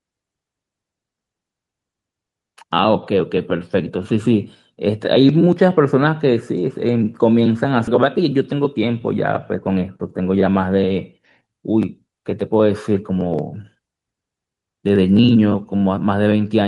Ah, ok, ok, perfecto. Sí, sí. Este, hay muchas personas que sí es- em, comienzan así. que pasa es que yo tengo tiempo ya pues con esto. Tengo ya más de, uy, ¿qué te puedo decir? Como desde niño, como a- más de 20